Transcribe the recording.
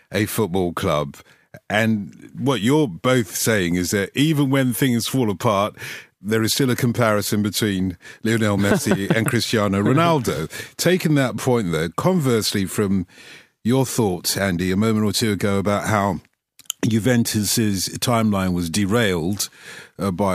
a football club. And what you're both saying is that even when things fall apart, there is still a comparison between Lionel Messi and Cristiano Ronaldo. Taking that point, though, conversely, from your thoughts, Andy, a moment or two ago about how Juventus's timeline was derailed uh, by